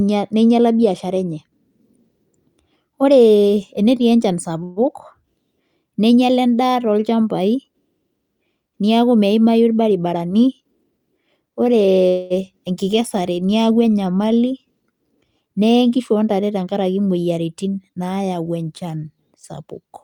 neinyiala biashara enye ore enetii enchan sapuk neinyiala endaa tolchambai niaku meimayu irbaribarani ore enkikesare niaku enyamali neye nkishu ontare tenkarake imoyiaritin nayau enchan sapuk.